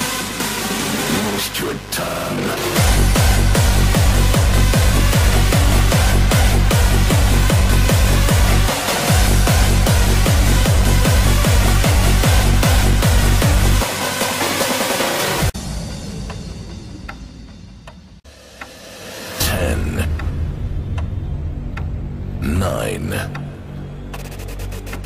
Nine.